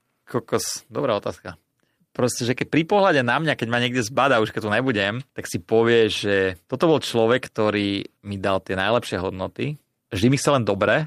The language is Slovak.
Kokos, dobrá otázka. Proste, že keď pri pohľade na mňa, keď ma niekde zbada, už keď tu nebudem, tak si povie, že toto bol človek, ktorý mi dal tie najlepšie hodnoty, vždy mi sa len dobre